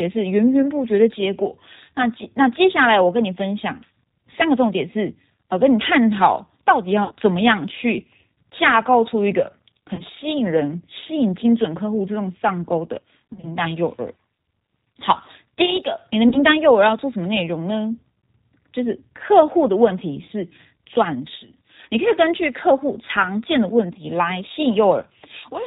且是源源不绝的结果。那接那接下来，我跟你分享三个重点是，我跟你探讨到底要怎么样去架构出一个很吸引人、吸引精准客户这种上钩的名单诱饵。好，第一个，你的名单诱饵要做什么内容呢？就是客户的问题是钻石，你可以根据客户常见的问题来吸引诱饵。我有